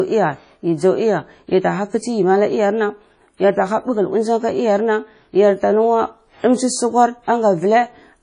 yi dzau iya yata laha katsi yimi ana iyarna yar ha maur bagal unzun aka iyar na yarta lungwa dumsi sukwar angarule